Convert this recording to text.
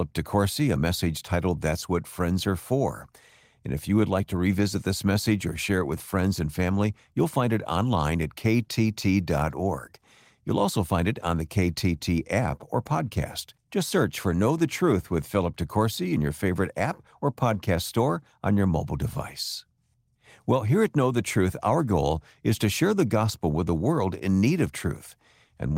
De Courcy, a message titled That's What Friends Are For. And if you would like to revisit this message or share it with friends and family, you'll find it online at ktt.org. You'll also find it on the KTT app or podcast. Just search for Know the Truth with Philip De Courcy in your favorite app or podcast store on your mobile device. Well, here at Know the Truth, our goal is to share the gospel with a world in need of truth. And